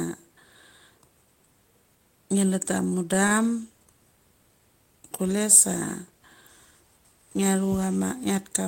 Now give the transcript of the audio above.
nge leta mudam, kule sa nge aru chama nget